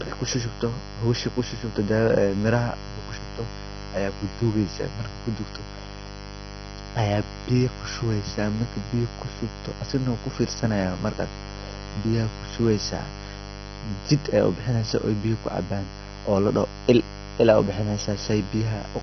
dhulka, sey biyaha u